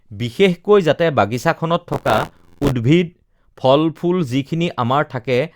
বিশেষকৈ যাতে বাগিচাখনত থকা উদ্ভিদ ফল ফুল যিখিনি আমাৰ থাকে